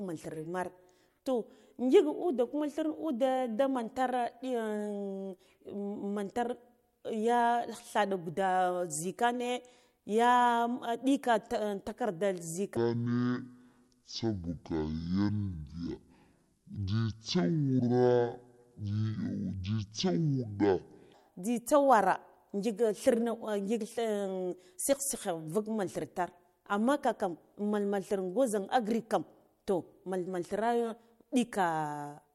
man thire mar toh ngik ude kuma thir ude da man tare man tar ya thada guda zhhikanne yan dik takarda zhikanna tsabaka yan biya jzitsa wura jzitsa wuda jzhitsa wuda ngik thirna ngik thir sigh sigh vugh man thir amma ka kan man man thir gwoza agric kam man man thirhe nɗika